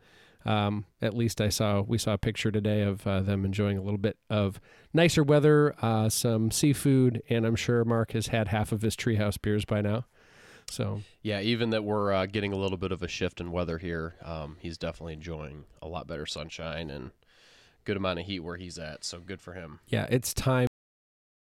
Um, at least I saw, we saw a picture today of uh, them enjoying a little bit of nicer weather, uh, some seafood, and I'm sure Mark has had half of his treehouse beers by now. So, yeah, even that we're uh, getting a little bit of a shift in weather here, um, he's definitely enjoying a lot better sunshine and good amount of heat where he's at. So good for him. Yeah, it's time out